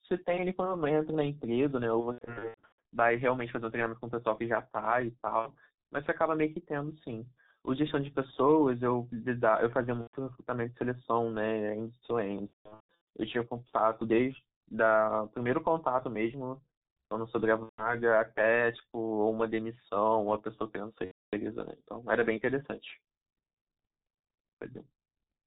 você tem ele quando entra na empresa, né? Ou você vai realmente fazer um treinamento com o pessoal que já tá e tal, mas você acaba meio que tendo, sim. O gestão de pessoas, eu lida- eu fazia muito recrutamento e seleção, né? End-to-end. Então, eu tinha contato desde da primeiro contato mesmo, falando sobre a vaga, até, tipo, uma demissão, uma pessoa querendo sair empresa, né? Então, era bem interessante.